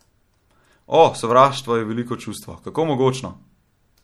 O, sovraštvo je veliko čustvo, kako mogočno!